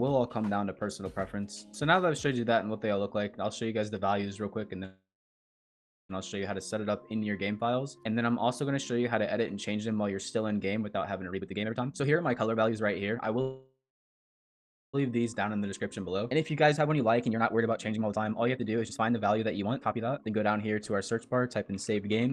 will all come down to personal preference. So now that I've showed you that and what they all look like, I'll show you guys the values real quick and then I'll show you how to set it up in your game files. And then I'm also going to show you how to edit and change them while you're still in game without having to reboot the game every time. So here are my color values right here. I will leave these down in the description below. And if you guys have one you like and you're not worried about changing them all the time, all you have to do is just find the value that you want, copy that, then go down here to our search bar, type in save games,